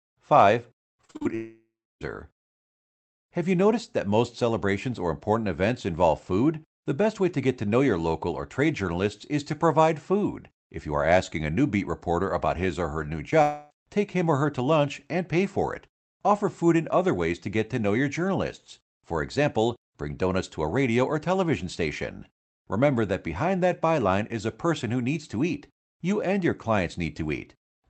5. Food equalizer. Have you noticed that most celebrations or important events involve food? The best way to get to know your local or trade journalists is to provide food. If you are asking a new beat reporter about his or her new job, take him or her to lunch and pay for it. Offer food and other ways to get to know your journalists. For example, bring donuts to a radio or television station. Remember that behind that byline is a person who needs to eat. You and your clients need to eat.